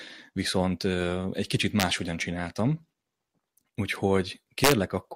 viszont uh, egy kicsit máshogyan csináltam. Úgyhogy kérlek akkor